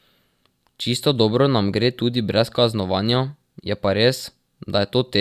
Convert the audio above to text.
Čisto dobro nam gre tudi brez kaznovanja, je pa res, da je to